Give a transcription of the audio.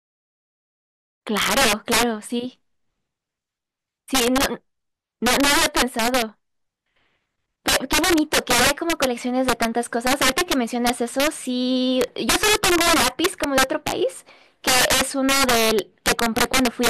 Claro, claro, sí. Sí, no, no, no había pensado. Pe- qué bonito que haya como colecciones de tantas cosas. Ahorita que mencionas eso, sí, yo solo tengo un lápiz como de otro país, que es uno del que compré cuando fui